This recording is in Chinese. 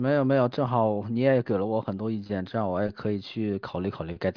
没有没有，正好你也给了我很多意见，这样我也可以去考虑考虑该怎